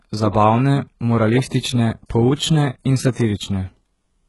zabavne, moralistične, poučne in satirične.